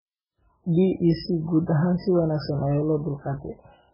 DEC guud ahaan si wanaagsan ayaa loo dulqaatay.